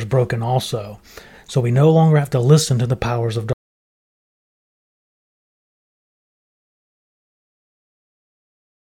is broken also. So we no longer have to listen to the powers of